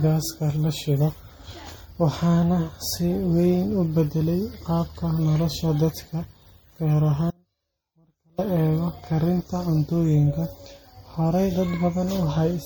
gaaska la shido, waxaana si weyn u beddelay qaabka nolosha dadka, gaar ahaan la eego karinta cuntooyinka. Horey, dad badan waxay